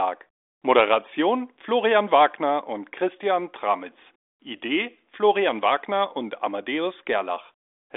Moderation Florian Wagner und Christian Tramitz. Idee Florian Wagner und Amadeus Gerlach.